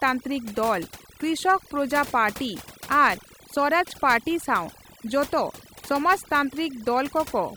ᱥᱚᱢᱟᱡᱽᱛᱟᱱᱛᱨᱤᱠ ᱫᱚᱞ, ᱠᱨᱤᱥᱚᱠ ᱯᱨᱚᱡᱟ ᱯᱟᱨᱴᱤ ᱟᱨ ᱥᱚᱨᱟᱡᱽ ᱯᱟᱹᱴᱤ ᱥᱟᱣ ᱡᱚᱛᱚ ᱥᱚᱢᱟᱡᱛᱟᱱᱛᱨᱤᱠ ᱫᱚᱞ ᱠᱚᱠᱚ